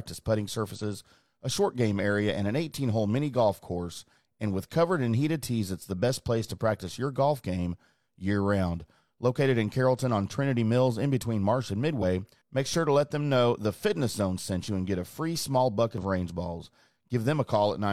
putting surfaces, a short game area, and an 18 hole mini golf course. And with covered and heated tees, it's the best place to practice your golf game year round. Located in Carrollton on Trinity Mills in between Marsh and Midway, make sure to let them know the Fitness Zone sent you and get a free small bucket of range balls. Give them a call at